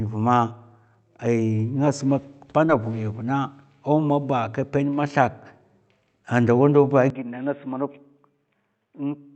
ma. ai ngas panav ngaya vna omo ba ka pèn mathak a ndawa ndaw ba a ghid na ngas manok ntmaka